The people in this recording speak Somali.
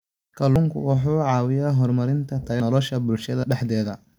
Kalluunku wuxuu caawiyaa horumarinta tayada nolosha bulshada dhexdeeda.